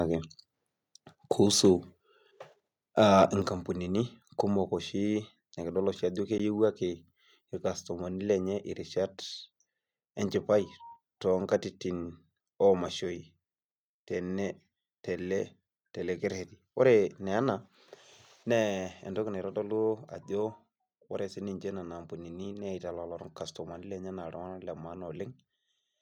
kuusu nkampunini olosho niyiewuaki, ilkastomani lenye irishat enchipai, too nkatitin, oo mashoi tele keretimoee naa ena naa entoki naitodolu Ako ore Nena kampunini neita ilkastomani lenye anaa entoki emaana oleng.